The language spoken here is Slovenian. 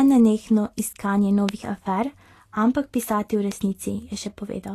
nenehno iskanje novih afer, ampak pisati o resnici, je še povedal.